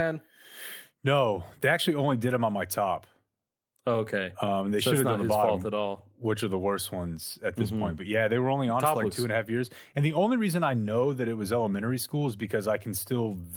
10. No, they actually only did them on my top. Oh, okay. Um, they so should have done the bottom at all, which are the worst ones at this mm-hmm. point. But yeah, they were only on Top for like two and a half years. And the only reason I know that it was elementary school is because I can still very